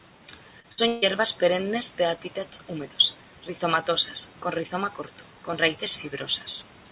Son hierbas perennes de hábitats húmedos, rizomatosas, con rizoma corto, con raíces fibrosas.